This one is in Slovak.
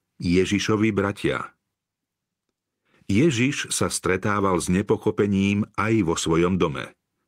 Ježišovi bratia Ježiš sa stretával s nepochopením aj vo svojom dome.